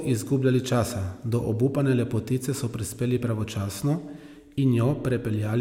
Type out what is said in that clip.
izgubljali časa, do obupane lepotice so prispeli pravočasno in jo prepeljali